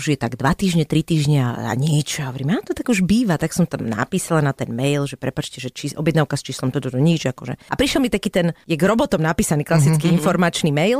je tak dva týždne, tri týždne a, nič. A hovorím, ja to tak už býva, tak som tam napísala na ten mail, že prepačte, že či, objednávka s číslom, toto, nič akože. A prišiel mi taký ten, je robotom napísaný klasický mm-hmm. informačný mail